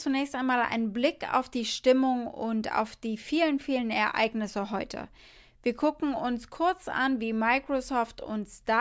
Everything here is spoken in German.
zunächst einmal einen Blick auf die Stimmung und auf die vielen, vielen Ereignisse heute. Wir gucken uns kurz an, wie Microsoft und